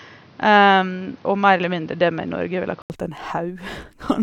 Og mer eller mindre det vi i Norge ville kalt en haug,